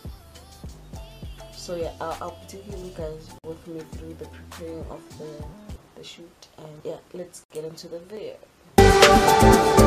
I have. So yeah, I'll, I'll you guys walk me through the preparing of the, the shoot and yeah, let's get into the video.